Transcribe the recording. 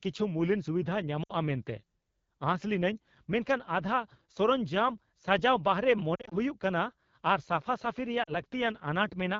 ᱠᱤᱪᱷᱩ ᱢᱩᱞᱟᱱ ᱥᱩᱵᱤᱫᱷᱟ ᱧᱟᱢᱚᱜᱼᱟ ᱢᱮᱱᱛᱮ ᱟᱸᱥ ᱞᱤᱱᱟᱹᱧ , ᱢᱮᱱᱠᱷᱟᱱ ᱟᱫᱷᱟ ᱥᱚᱨᱚᱧᱡᱟᱢ ᱥᱟᱡᱟᱣ ᱵᱟᱦᱨᱮ ᱢᱚᱱᱮ ᱦᱩᱭᱩᱜ ᱠᱟᱱᱟ ᱟᱨ ᱥᱟᱯᱷᱟᱼᱥᱟᱯᱷᱤ ᱨᱮᱭᱟᱜ ᱞᱟᱹᱠᱛᱤᱭᱟᱱ ᱟᱱᱟᱴ ᱢᱮᱱᱟᱜ